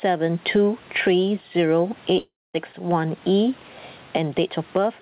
seven two three zero eight six one E and date of birth